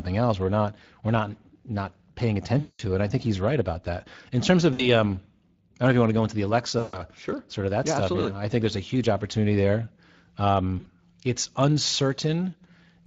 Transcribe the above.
something else. We're not we're not not paying attention to it. I think he's right about that. In terms of the, um, I don't know if you want to go into the Alexa, sure, sort of that yeah, stuff. Absolutely. You know, I think there's a huge opportunity there. Um, it's uncertain